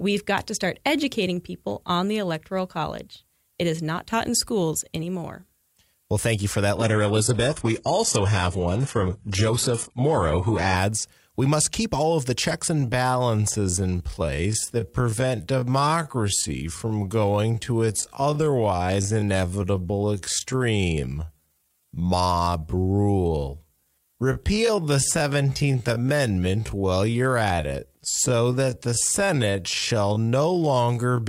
We've got to start educating people on the Electoral College. It is not taught in schools anymore. Well, thank you for that letter, Elizabeth. We also have one from Joseph Morrow, who adds we must keep all of the checks and balances in place that prevent democracy from going to its otherwise inevitable extreme mob rule. Repeal the 17th Amendment while you're at it, so that the Senate shall no longer